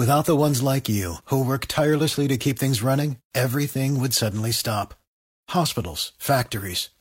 Without the ones like you, who work tirelessly to keep things running, everything would suddenly stop. Hospitals, factories,